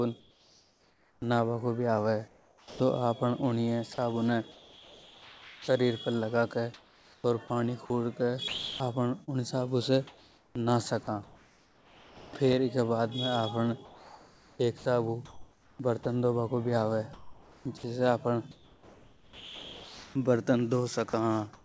नाभा को भी रेवे। तो आपन ऊ साबू ये शरीर पे लगा के पाणी खुड के ना सका। फेर ईके बाद में साबू बर्तन धो बा को भी आवे। जिसे आफ़न बर्तन धो सका